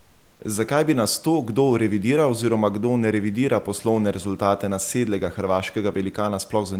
Zakaj bi nas to, kdo revidira oziroma kdo ne revidira poslovne rezultate nasedlega hrvaškega velikana, sploh